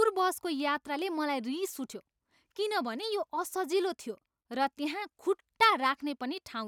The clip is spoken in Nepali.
बसको यात्राले मलाई रिस उठ्यो किनभने यो असजिलो थियो र त्यहाँ खुट्टा राख्ने पनि ठाउँ